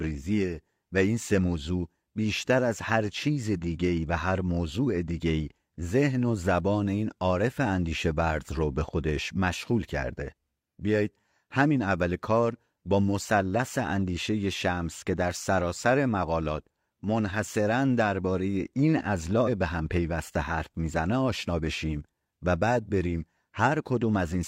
تبریزیه و این سه موضوع بیشتر از هر چیز دیگهی و هر موضوع دیگهی ذهن و زبان این عارف اندیشه ورز رو به خودش مشغول کرده. بیایید همین اول کار با مثلث اندیشه شمس که در سراسر مقالات منحصرا درباره این ازلاع به هم پیوسته حرف میزنه آشنا بشیم و بعد بریم هر کدوم از این